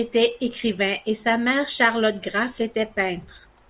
était écrivain et sa mère, Charlotte Graf, était peintre.